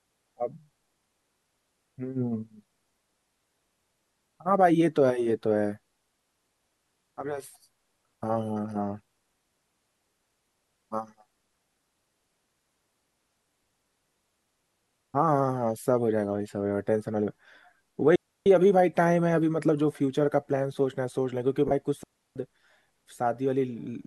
अब हम्म हाँ भाई ये तो है ये तो है अब ये- हाँ हाँ हाँ हाँ हाँ हाँ हाँ सब हो जाएगा भाई सब हो जाएगा टेंशन वाले वही अभी भाई टाइम है अभी मतलब जो फ्यूचर का प्लान सोचना है सोच लें क्योंकि भाई कुछ बाद शादी वाली